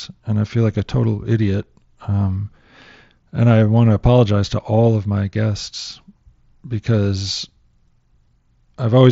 and I feel like a total idiot. Um, and I want to apologize to all of my guests because I've always